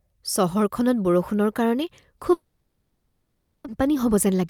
চহৰখনত বৰষুণৰ কাৰণে খুব বানপানী হ'ব যেন